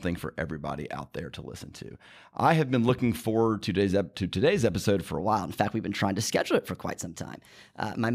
something for everybody out there to listen to. I have been looking forward to today's ep- to today's episode for a while. In fact, we've been trying to schedule it for quite some time. Uh, my